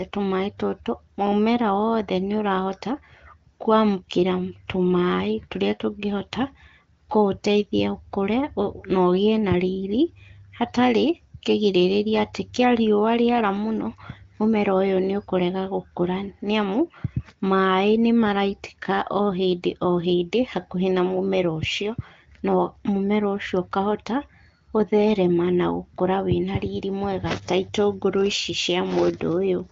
tũmaĩ tũtũ, mũmera wothe nĩ ũrahota kũamũkĩra tũmaĩ tũrĩa tũngĩhota kũũteithia ũkũre na ũgĩe na rĩrĩ hatarĩ kĩrigĩraria atĩ kia rĩũa rĩara mũno mũmera ũyũ nĩ ũkũrega gũkũra nĩamu maĩ nĩ maraitĩka ohĩndi ohĩndi hakuhĩ na mũmera ũcio, na mũmera ũcio ũkahota gũtherema na gũkũra wĩ na rĩrĩ mwega ta itũngũrũ ici cia mũndũ ũyũ.